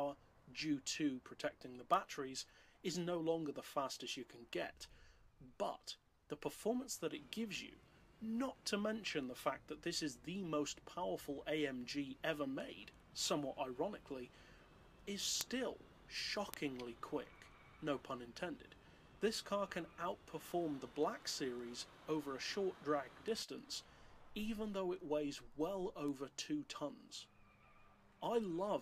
hour due to protecting the batteries is no longer the fastest you can get, but the performance that it gives you, not to mention the fact that this is the most powerful AMG ever made, somewhat ironically, is still shockingly quick, no pun intended this car can outperform the Black Series over a short drag distance, even though it weighs well over 2 tons. I love